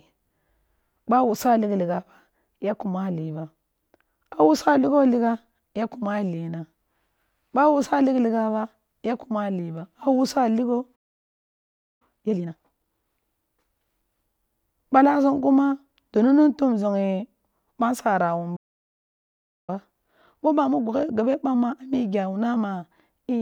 ba wuso light ba ya kuma li ba ba wusa ligho-ligho ya kuma lina, ɓa wuso a ligh-ligha ba ya kuma liba. Balaasum kuma di nọngna n tum zọngi ba nsare wun ba bo ɓamu gọghe gabe ɓamaa amii giawun na ma n